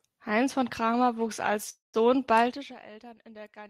Heinz von Cramer wuchs als Sohn baltischer Eltern in der